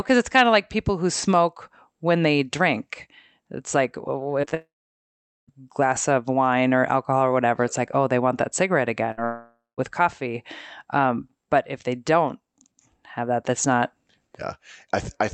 because it's kind of like people who smoke when they drink it's like if they glass of wine or alcohol or whatever it's like oh they want that cigarette again or with coffee um, but if they don't have that that's not yeah I, th- I